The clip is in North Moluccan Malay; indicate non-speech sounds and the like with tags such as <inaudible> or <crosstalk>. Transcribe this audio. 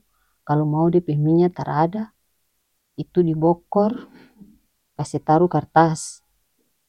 kalo mau dia pe minya tara ada itu di bokor <noise> kase taruh kartas <noise>